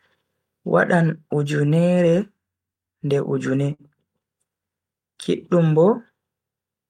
wadan ujunure nde ujune, kiddum bo